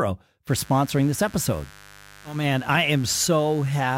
for sponsoring this episode. Oh man, I am so happy